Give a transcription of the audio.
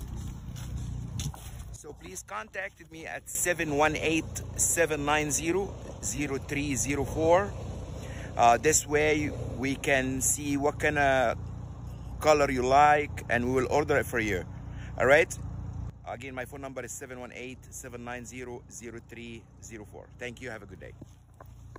So please contact me at 718-790-0304. Uh, this way we can see what kind of color you like and we will order it for you. All right. Again, my phone number is 718-790-0304. Thank you. Have a good day.